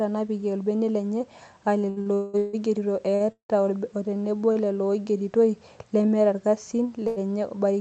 napikia olbene lenye aa lelo oigirito atee otenebo lelo oigeritoi lemetaa irkasisi lenye